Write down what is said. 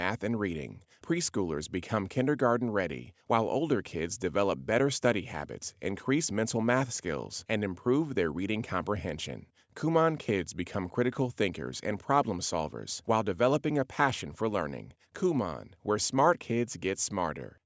math and reading. Preschoolers become kindergarten ready, while older kids develop better study habits, increase mental math skills, and improve their reading comprehension. Kumon kids become critical thinkers and problem solvers while developing a passion for learning. Kumon, where smart kids get smarter.